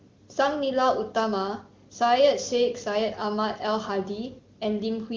Sang Nila Utama Syed Sheikh Syed Ahmad Al Hadi and Lim